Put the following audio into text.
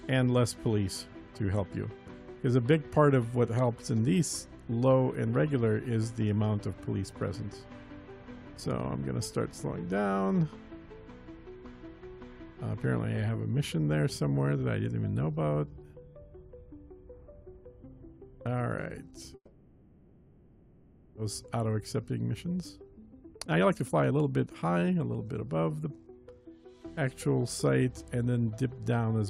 and less police to help you. Because a big part of what helps in these low and regular is the amount of police presence. So I'm going to start slowing down. Uh, apparently I have a mission there somewhere that I didn't even know about. All right. those auto-accepting missions. I like to fly a little bit high, a little bit above the actual site, and then dip down as